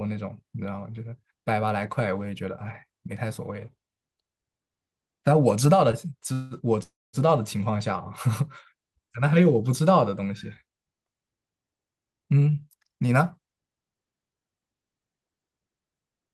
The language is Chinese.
那种，你知道吗？就是百八来块，我也觉得哎，没太所谓。但我知道的，知我知道的情况下啊，可能还有我不知道的东西。嗯，你呢？